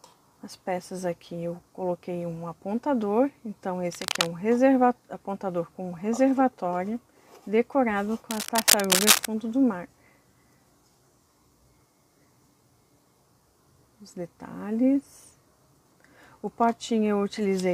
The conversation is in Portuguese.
as peças aqui, eu coloquei um apontador, então esse aqui é um apontador com um reservatório decorado com a tartaruga fundo do mar. os detalhes. O potinho eu utilizei